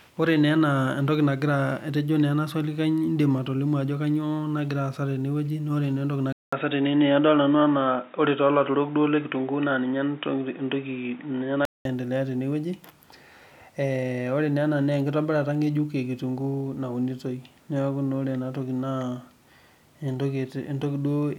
Ore ena entoki na etejo na enaswali kanyio indim atolimu ajo kanyio entoki nagira aasa tene na ilatirol lekitunguu na ninche nagira anedelea tene enkitobirata ekitunguu naunitoi na ore enatoki na enkitobirata